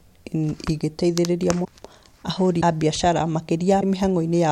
igĩteithĩrĩria ahũri a biacara makĩrĩa mĩhago-inĩ